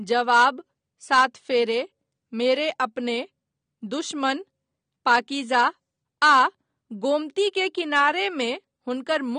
जवाब, सात फेरे, मेरे अपने, दुश्मन, पाकीजा आ गोमती के किनारे मे हुनकर